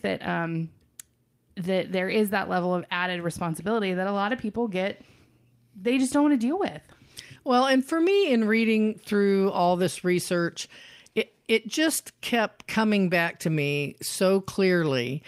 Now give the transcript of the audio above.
that um, that there is that level of added responsibility that a lot of people get, they just don't want to deal with. Well, and for me, in reading through all this research, it, it just kept coming back to me so clearly.